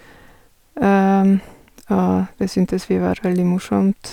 Og det syntes vi var veldig morsomt.